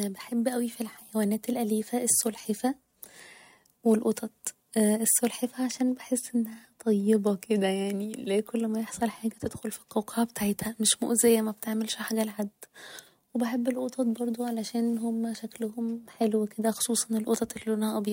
بحب اوي في الحيوانات الأليفة السلحفة و القطط السلحفة عشان يحس انها طيبة كده يعني اللي هي كل ما يحصل حاجة تدخل في القوقعة بتاعتها مش مؤذية مبتعملش حاجة لحد و بحب القطط برضه علشان هما شكلهم حلو كده خصوصا القطط اللي لونها ابيض